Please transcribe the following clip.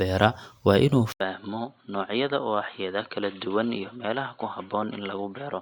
beera waa inuu fahmo noocyada ubaxyada kala duwan iyo meelaha ku habboon in lagu beero.